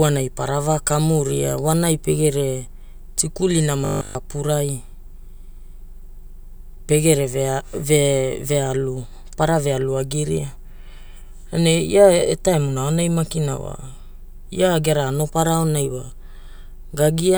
wanai para va kamuria, wanai pegere tikuli, tikuli namara kapurai pegere ve alu, para ve alu agiria. Ia e taimuna aonai makina wa, ia gera anopara aonai wa ga giana